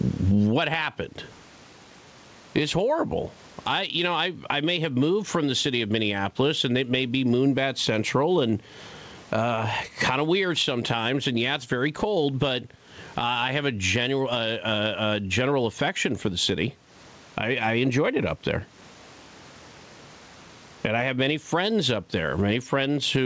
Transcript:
what happened It's horrible. I you know I I may have moved from the city of Minneapolis and it may be Moonbat Central and uh, kind of weird sometimes and yeah it's very cold but uh, I have a general uh, a general affection for the city. I, I enjoyed it up there. And I have many friends up there, many friends